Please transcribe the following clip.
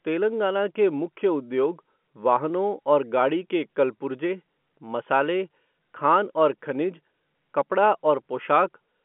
तेलंगाना के मुख्य उद्योग वाहनों और गाड़ी के कलपुर्जे, मसाले, खान और खनिज, कपड़ा और पोशाक,